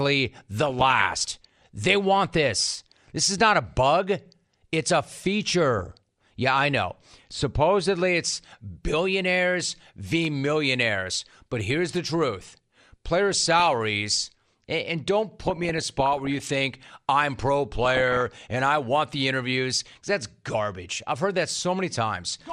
the last. They want this. This is not a bug, it's a feature. Yeah, I know. Supposedly it's billionaires v millionaires. But here's the truth player salaries. And don't put me in a spot where you think I'm pro player and I want the interviews, because that's garbage. I've heard that so many times.